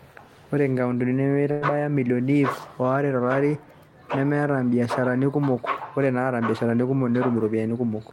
Ore inkaontini nemeitabaya milioni ip o are to lari nemeeta imbiasharani kumok ore naata imbiasharani kumok netum iropiyiani kumok.